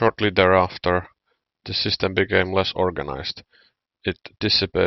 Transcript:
Shortly thereafter, the system became less organized; it dissipated